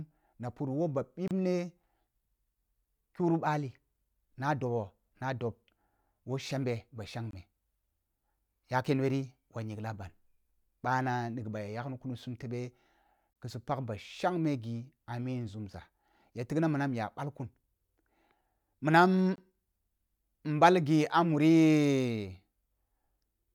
na puri wun ba bib ne kyuru ɓali na dobo na dob woh ɓau, ba shengne yake nuwe ri wa nyingla ban ba na ni ghi mu ya yaghi kuni sum tebe ƙisi pag ghi mu shengme ghi ami nzumza ya tigna min ani nya ɓalkun minan nɓal ghi ah muri